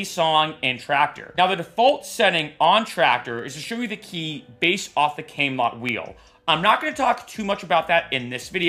song in Traktor. Now the default setting on Traktor is to show you the key based off the Camelot wheel. I'm not going to talk too much about that in this